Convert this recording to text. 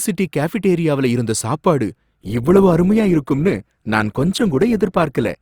கேஃபிடேரியாவுல இருந்த சாப்பாடு இவ்வளவு அருமையா இருக்கும்னு நான் கொஞ்சங்கூட எதிர்பார்க்கல.